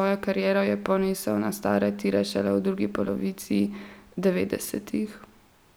Svojo kariero je ponesel na stare tire šele v drugi polovici devetdesetih.